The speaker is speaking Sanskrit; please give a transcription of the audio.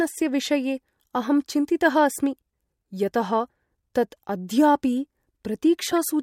विषये अहं चिन्तितः अस्मि, यतः तत् अद्यापि प्रतीक्षासूच्यां